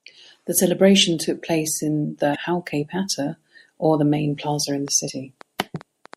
The celebration took place in the Haukaypata or the main plaza in the city.